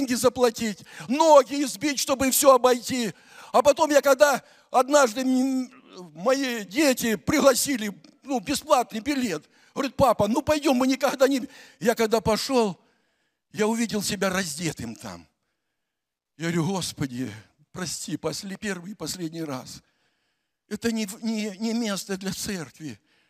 заплатить, ноги избить, чтобы все обойти. А потом я когда однажды мои дети пригласили, ну, бесплатный билет, говорит, папа, ну пойдем, мы никогда не... Я когда пошел, я увидел себя раздетым там. Я говорю, Господи, прости, после, первый и последний раз. Это не, не, не место для церкви.